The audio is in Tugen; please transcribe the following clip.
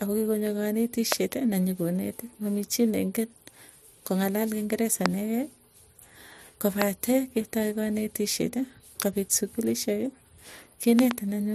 ako kikonyo kanetisyeti nenyokonetin, mamii chii neingen kongalal kingereza inekei kopatee ketai kanetishet kapet sukulisheki kinetin